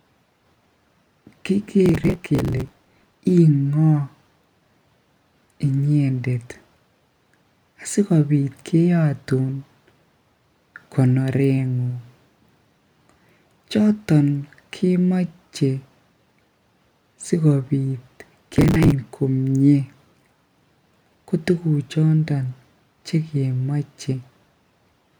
kikere kelee ii ngoo inyendet sikobit keyotun konorengung, choton kemoche sikobit kenain komnye, ko tuku chondon chekemoche